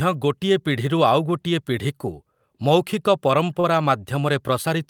ଗୋଟିଏ ପିଢ଼ିରୁ ଆଉ ଗୋଟିଏ ପିଢ଼ିକୁ ମୌଖିକ ପରମ୍ପରା ମାଧ୍ୟମରେ ପ୍ରସାରିତ